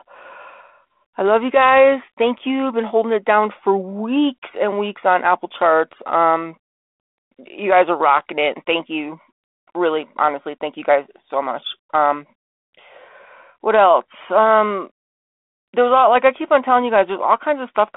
I love you guys. Thank you. Been holding it down for weeks and weeks on Apple charts. Um, you guys are rocking it. Thank you. Really, honestly, thank you guys so much. Um, what else? Um, there's all like I keep on telling you guys, there's all kinds of stuff